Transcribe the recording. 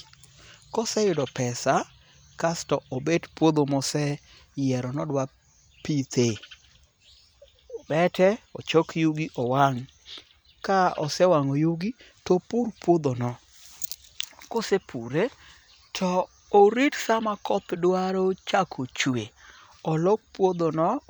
Koseyudo pesa kasto obet puodho moseyiero nodwa pithe. Kosebete ochok yugi owang'. Ka osewang'o yugi topur puodhono. Kosepure to orit sama koth dwaro chako chwe olok puodhono